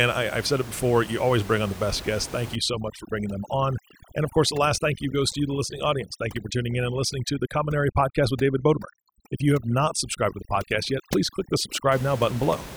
I, have said it before, you always bring on the best guests. Thank you so much for bringing them on. And of course, the last thank you goes to you, the listening audience. Thank you for tuning in and listening to the Common Area Podcast with David Bodamer. If you have not subscribed to the podcast yet, please click the subscribe now button below.